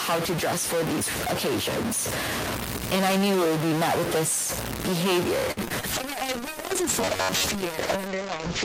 how to dress for these occasions. And I knew it would be met with this behavior. And I, there was a, a fear, an underlying fear